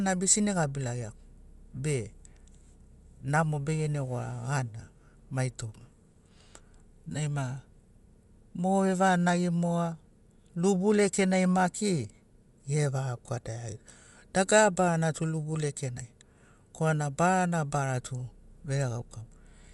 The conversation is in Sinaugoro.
bisini gabilagea be namo begene gora gana mai toma nai ma mo vevaganagi moga lubu lekenai maki evaga goadagiagi dagara barana tu lubu lekenai korana barana bara tu veregauka mogo